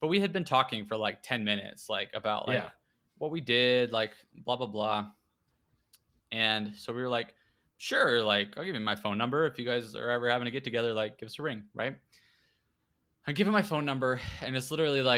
but we had been talking for like ten minutes, like about like yeah. what we did, like blah blah blah. And so we were like, sure, like I'll give you my phone number if you guys are ever having to get together, like give us a ring, right? I give him my phone number, and it's literally like